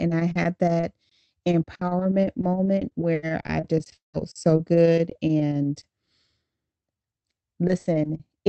And I had that empowerment moment where I just felt so good. And listen,